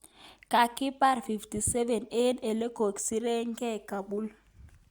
Kakipar 57 eng olekisiregei ,Kabul